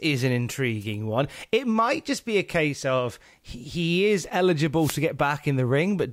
is an intriguing one. It might just be a case of he is eligible to get back in the ring, but